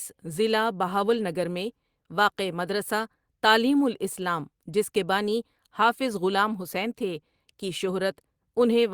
ضلع بہاولنگر میں واقع مدرسہ تعلیم الاسلام جس کے بانی حافظ غلام حسین تھے کی شہرت انہیں